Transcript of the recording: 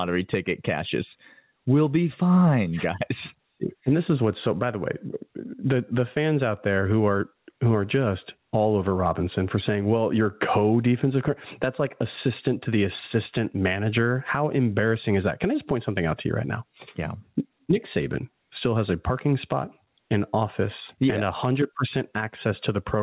lottery ticket cashes, we'll be fine, guys. And this is what's so. By the way, the the fans out there who are who are just all over Robinson for saying, "Well, you're co-defensive That's like assistant to the assistant manager. How embarrassing is that? Can I just point something out to you right now? Yeah, Nick Saban still has a parking spot, an office, yeah. and hundred percent access to the